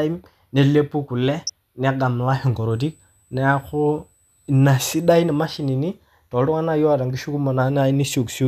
time nelepu kule, nedany ilasho inkorotit naaku ina sidain imashinini too ltungana loota inkishu kumok naii nesiokisioki